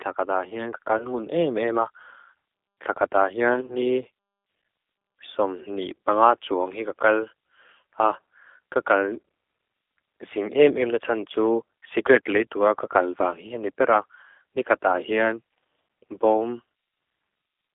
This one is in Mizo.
thakata hyan kakal mun eem eema. Thakata hyan ni som ni pangatuang hi kakal. Ha, kakal sin eem eem la tsantsu sigret liitua kakal vang hyan ipera. Ni kata hyan bom